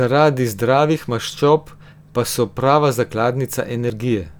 Zaradi zdravih maščob pa so prava zakladnica energije.